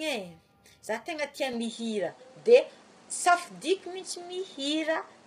e za tegna tia mihira de safidiko mihintsy mihira